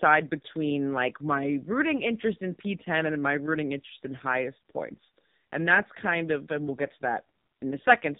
decide between like my rooting interest in P10 and my rooting interest in highest points, and that's kind of, and we'll get to that in a second,